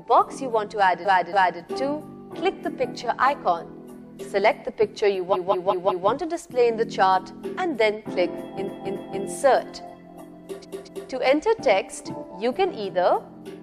box you want to add it to, click the picture icon. Select the picture you want to display in the chart and then click Insert. To enter text, you can either